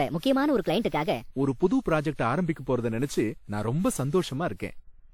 முக்கியமான ஒரு கிளையண்டுக்காக ஒரு புது ப்ராஜக்ட் ஆரம்பிக்க போறத நனச்சு நான் ரொம்ப சந்தோஷமா இருக்கேன்